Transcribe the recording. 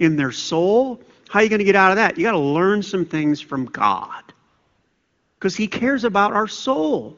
in their soul. How are you going to get out of that? You got to learn some things from God because He cares about our soul.